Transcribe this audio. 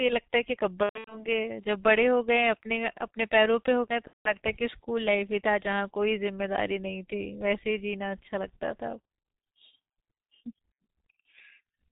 ये लगता है कि कब बड़े होंगे जब बड़े हो गए अपने अपने पैरों पे हो गए लगता है कि स्कूल लाइफ ही था जहाँ कोई जिम्मेदारी नहीं थी वैसे ही जीना अच्छा लगता था